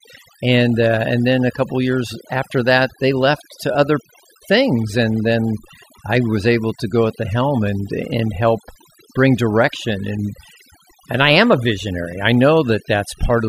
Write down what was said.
And, uh, and then a couple years after that, they left to other things. And then I was able to go at the helm and and help bring direction and and I am a visionary. I know that that's part of